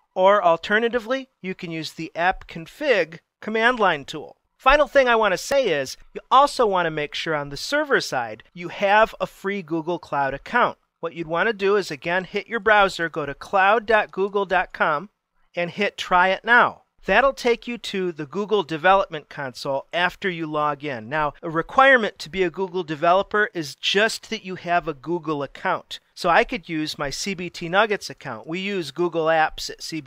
or alternatively, you can use the app config command line tool. Final thing I want to say is you also want to make sure on the server side you have a free Google Cloud account. What you'd want to do is again hit your browser, go to cloud.google.com, and hit try it now. That'll take you to the Google Development Console after you log in. Now, a requirement to be a Google developer is just that you have a Google account. So I could use my CBT Nuggets account. We use Google Apps at